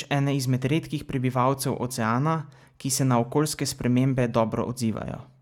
ene izmed redkih prebivalcev oceana, ki se na okoljske spremembe dobro odzivajo.